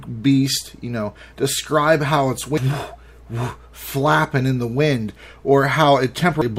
beast, you know, describe how its wings flapping in the wind or how it temporarily